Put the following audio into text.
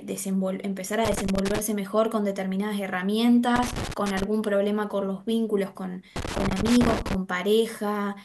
desenvol- empezar a desenvolverse mejor con determinadas herramientas, con algún problema con los vínculos, con, con amigos, con pareja,